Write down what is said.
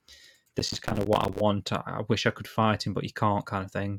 this is kind of what I want. I, I wish I could fight him, but you can't kind of thing.